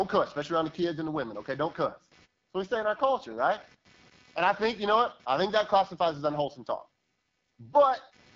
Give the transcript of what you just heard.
Don't cuss, especially around the kids and the women, okay? Don't cuss. That's what we say in our culture, right? And I think, you know what? I think that classifies as unwholesome talk. But